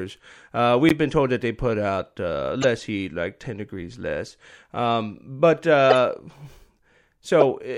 Uh, we've been told that they put out uh, less heat, like 10 degrees less. Um, but uh, so